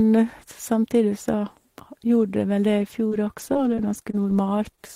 s samtidig så gjorde det vel det i fjor også, og det er ganske normalt, så